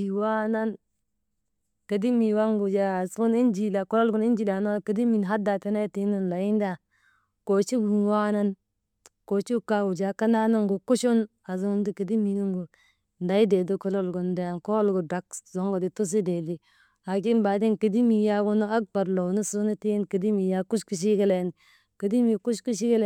waanan kedemii waŋgu jaa aasuŋun «hesitatin» kololgin enjii laanaa kedimii hadaa tenetiŋ layin tan, koochigin waanan koochigu kaa wujaa kanaanugu kuchun aasuŋun ti kedimiinu ndayteeti kolol gin ndayan, kololgu drak zoŋka ti tusitee ti, laakin baaden kedimii ya gunu kabar loo nusunu tiŋ kedimii yak kuchkuchee keleen kedimii kuchkuchee kelee